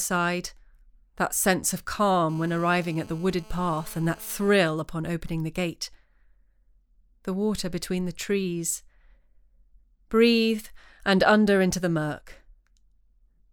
side, that sense of calm when arriving at the wooded path, and that thrill upon opening the gate. The water between the trees. Breathe and under into the murk.